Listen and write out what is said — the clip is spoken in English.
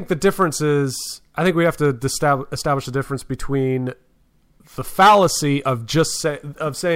the difference is I think we have to establish the difference between the fallacy of just say, of